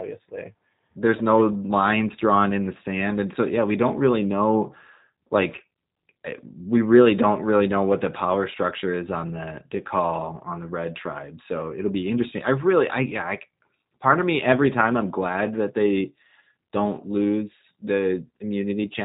obviously. There's no lines drawn in the sand, and so yeah, we don't really know. Like, eh, we really don't really know what the power structure is on the Dakal on the red tribe. So it'll be interesting. I really, I yeah, I, part of me every time I'm glad that they don't lose the immunity